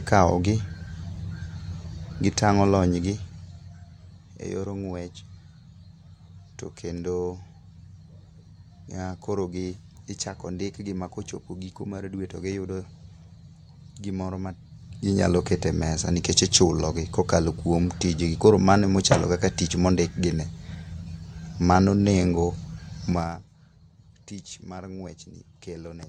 ikawogi ,gitang'o lonygi e yor ng'wech, to kendo nyaka koro ichako ndikgi ma kochopo giko mar dwe to giyudo gimoro ma ginyalo keto e mesa nikech ichulogi kokalo kuom tijgi. Koro mano emo chalo kaka tich mondik gine, mano nengo ma tich mar ng'wechni kelo negi.